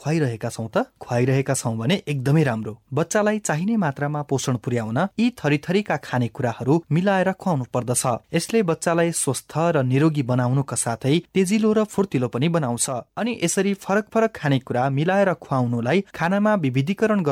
खुवाइरहेका छौँ त खुवाइरहेका छौँ भने एकदमै राम्रो बच्चालाई चाहिने मात्रामा पोषण पुर्याउन यी थरी थरीका खानेकुराहरू मिलाएर खुवाउनु पर्दछ यसले बच्चालाई स्वस्थ र निरोगी बनाउनुका साथै तेजिलो र फुर्तिलो पनि बनाउँछ अनि यसरी फरक फरक खानेकुरा मिलाएर खुवाउनुलाई खानामा विविधीकरण